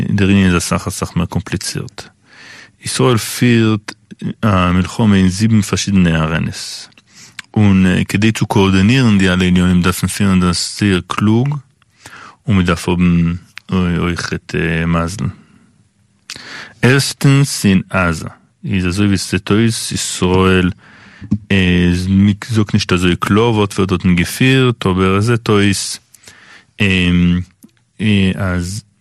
ist das Sache, sag mal, kompliziert. Israel führt äh, Milchome in sieben verschiedene Arenas. Und äh, zu koordinieren die alle Unionen, dürfen führen das sehr klug und wir dürfen euch äh, maßen. Erstens in Asa. Ist also wie es ist, Israel es sagt nicht, dass er klovat wird dort geführt, aber es ist, ähm, אז